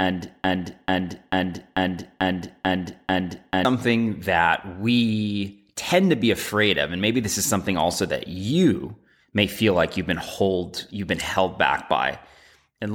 and something that we tend to be afraid of, and maybe this is something also that you may feel like you've been hold, you've been held back by in